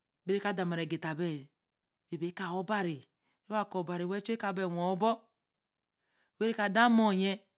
bere ka dama ra egeta ba, be bai kaa obari terewa ka obari well chu ka beyi wen 0-bor, been re ka da moryen,